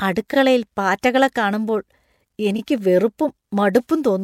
അടുക്കളയിൽ പാറ്റകളെ കാണുമ്പോൾ എനിക്ക് വെറുപ്പും ,മടുപ്പും തോന്നും